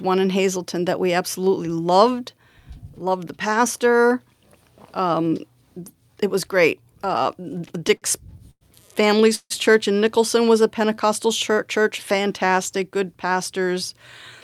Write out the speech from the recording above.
one in Hazleton that we absolutely loved, loved the pastor. Um, it was great. Uh, Dick's family's church in Nicholson was a Pentecostal church, church, fantastic, good pastors.